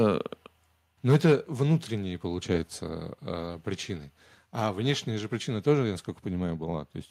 Э, Но это внутренние, получается, э, причины. А внешняя же причина тоже, я насколько понимаю, была. То есть